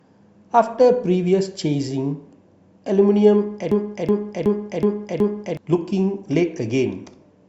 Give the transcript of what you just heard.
after previously chasing aluminium at looking late again